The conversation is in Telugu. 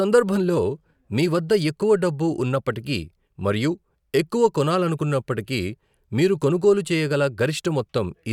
సందర్భంలో, మీవద్ద ఎక్కువ డబ్బు ఉన్నప్పటికీ మరియు ఎక్కువ కొనాలనుకున్నప్పటికీ, మీరు కొనుగోలు చేయగల గరిష్ట మొత్తం